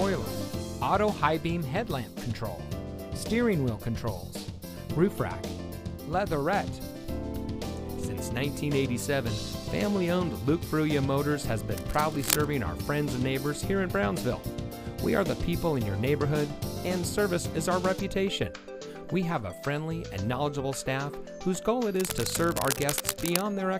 spoiler, auto high beam headlamp control, steering wheel controls, roof rack, leatherette, since 1987, family owned Luke Fruia Motors has been proudly serving our friends and neighbors here in Brownsville. We are the people in your neighborhood, and service is our reputation. We have a friendly and knowledgeable staff whose goal it is to serve our guests beyond their